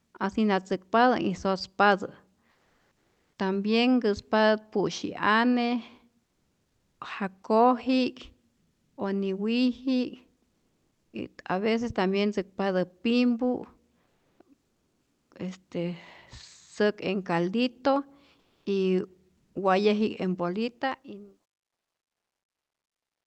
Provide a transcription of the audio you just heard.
asinatzäkpatä y sospatä, tambien nkäspatä pu'syi'ane' jakoji'k o niwiji'k, y aveces tambien ntzäkatä pimpu' este säk en caldito, wayeji'k en bolita y nkojtapyatä unumu'k.